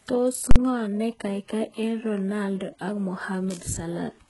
Tos ngo ne kaikai eng Ronaldo ak Mohamed Salah?